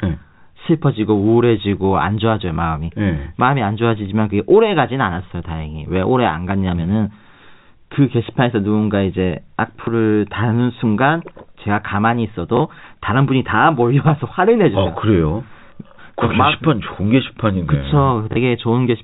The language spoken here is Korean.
네. 슬퍼지고 우울해지고 안 좋아져요 마음이. 네. 마음이 안 좋아지지만 그게 오래 가진 않았어요 다행히. 왜 오래 안 갔냐면은 그 게시판에서 누군가 이제 악플을 다는 순간 제가 가만히 있어도 다른 분이 다 몰려와서 화를 내주세요. 아, 그래요? 그 게시판 막, 좋은 게시판이네. 그쵸. 되게 좋은 게시판.